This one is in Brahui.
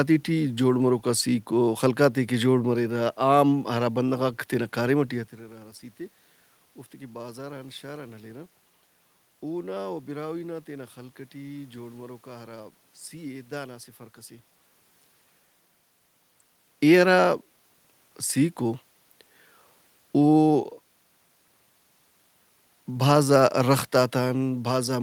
ٹی جوڑ مروکا سِیک او۔ خلقاتے کہ جوڑ مریرہ۔ عام ہرا بندغاک تینا کاریم ئٹی ہتریرہ ہرا سِیت ئے۔ اوفتے کہ بازار ان شاران ہلیرہ۔ اونا او براہوئی نا تینا خلق ئٹی جوڑ مروکا ہرا سِی ئے دانا اسہ فرق ئس اے۔ اے ہرا سِیک او، او بھاز رختات ان، بھازا